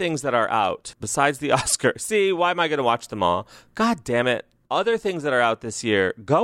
things that are out besides the Oscar. See, why am I going to watch them all? God damn it. Other things that are out this year.